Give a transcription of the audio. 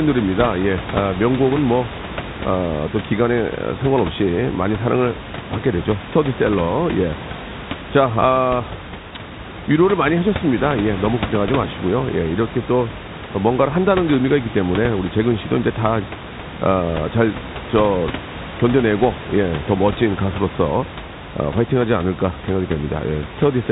노래입니다. 예, 아, 명곡은 뭐또 아, 기간에 상관없이 많이 사랑을 받게 되죠. 스터디셀러 예, 자 아, 위로를 많이 해줬습니다. 예, 너무 걱정하지 마시고요. 예, 이렇게 또 뭔가를 한다는 게 의미가 있기 때문에 우리 재근 씨도 이제 다 어, 잘, 저, 견뎌내고, 예, 더 멋진 가수로서, 어, 화이팅 하지 않을까 생각이 됩니다. 예, 스터디셀러,